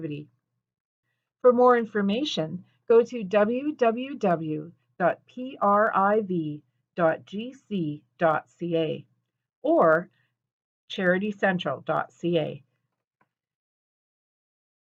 For more information, go to www.priv.gc.ca or charitycentral.ca.